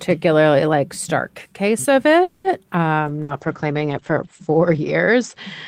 particularly like stark case of it. Um, not proclaiming it for four years,